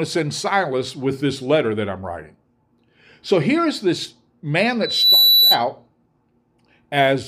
to send Silas with this letter that I'm writing. So here's this man that starts out as